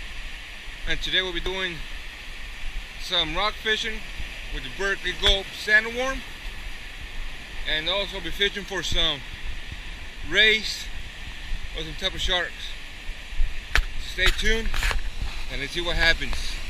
and today we'll be doing some rock fishing with the Berkley Gulp Sandworm and also be fishing for some rays or some type of sharks. Stay tuned and let's see what happens.